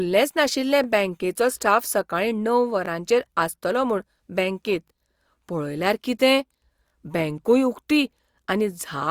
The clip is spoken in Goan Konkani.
धल्लेंच नाशिल्लें बँकेचो स्टाफ सकाळीं णव वरांचेर आसतलो म्हूण बँकेंत. पळयल्यार किते? बँकूय उक्ती आनी झाडून